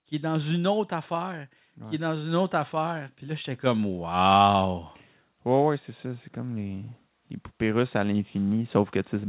qui est dans une autre affaire, qui est dans une autre affaire. Puis là, j'étais comme, waouh! Ouais, ouais, c'est ça. C'est comme les, poupées russes à l'infini, sauf que c'est bien plus